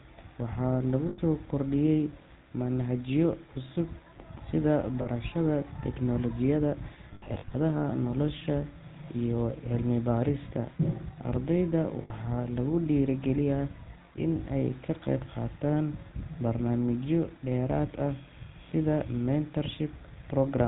Waxaa lagu soo kordhiyey manhajyo cusub, sida barashada tiknoolajiyada, xirfadaha nolosha, iyo cilmi-baarista. Ardayda waxaa lagu dhiirrigeliyaa inay ka qaybqaataan barnaamijyo dheeraad ah sida mentorship programmes,